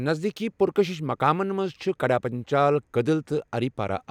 نزدیٖکی پُرکٔشِش مقامن مَنٛز چھِ کڈا پنچال کدٕل تہٕ اریپارہ